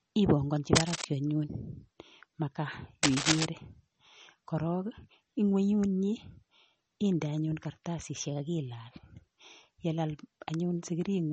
ipongonchi barakyu anyun makaa yu ikere, korok ii inguiyunyi inde anyun kartasisiek ak ilaal, ye laal anyun sikiringung